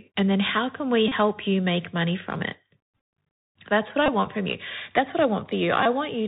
And then how can we help you make money from it? That's what I want from you. That's what I want for you. I want you